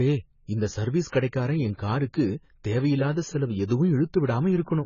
இந்த சர்வீஸ் கடைக்காரன் என் காருக்கு தேவையில்லாத செலவு எதுவும் இழுத்து விடாம இருக்கணும்